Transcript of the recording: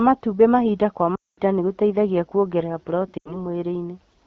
matumbĩ mahinda kwa nĩgũteithagia kũongerera proteini mwĩrĩini.